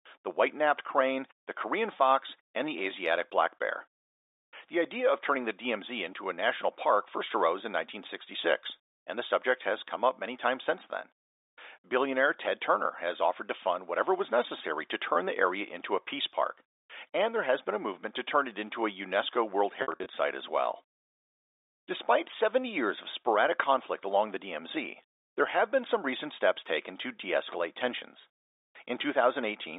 the white naped crane, the Korean fox, and the Asiatic black bear. The idea of turning the DMZ into a national park first arose in 1966, and the subject has come up many times since then. Billionaire Ted Turner has offered to fund whatever was necessary to turn the area into a peace park. And there has been a movement to turn it into a UNESCO World Heritage Site as well. Despite 70 years of sporadic conflict along the DMZ, there have been some recent steps taken to de escalate tensions. In 2018,